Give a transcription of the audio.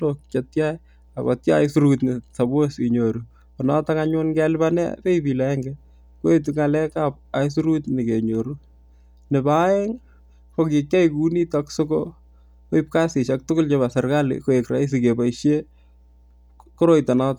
chetya akotya isurut nesapos inyoru ko notok anyun ngelipane playbill agenge koetu ng'alekab isurut nekenyoru nebo oeng' kokikyai kou notok sikoib kasishek tugul chebo serikali koek rahisi keboishe koroito notok